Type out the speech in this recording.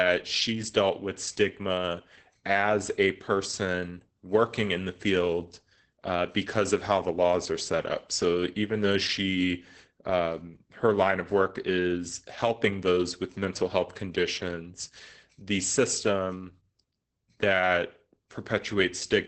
that she's dealt with stigma as a person working in the field uh, because of how the laws are set up. So even though she um, her line of work is helping those with mental health conditions, the system that perpetuates